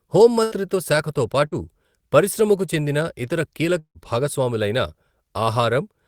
హోంమంత్రిత్వశాఖతోపాటు, పరిశ్రమకు చెందిన ఇతర కీలక భాగస్వాములైన ఆహారం,